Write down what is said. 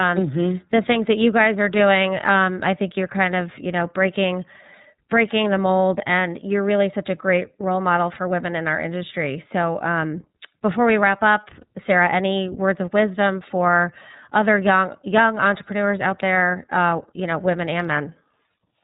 um, mm-hmm. the things that you guys are doing um, i think you're kind of you know breaking breaking the mold and you're really such a great role model for women in our industry so um, before we wrap up sarah any words of wisdom for other young young entrepreneurs out there uh, you know women and men